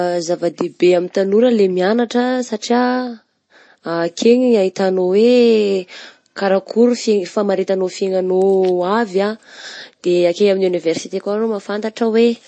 zava-dehibe amin'ny tanora le mianatra satrià akeny no ahitanao hoe karakory fi-famaritanao fiaignanao avy ah, de akeny amin'ny oniversite koa mahafantatra hoe